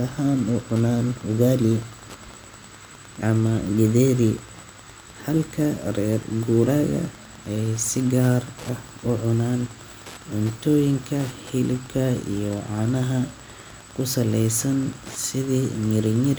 ahaan u cunaan ugali ama githeri, halka reer guuraaga ay si gaar ah u cunaan cuntooyinka hilibka iyo caanaha ku saleysan sida nyirinyiri